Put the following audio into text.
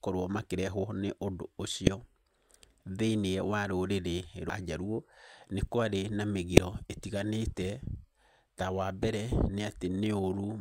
makĩrehwo nĩ ũndũ ũcio. Thĩiniĩ wa rũrĩrĩ njaruo nĩ kwarĩ na mĩgiro ĩtiganĩte, ta wa mbere nĩ ũru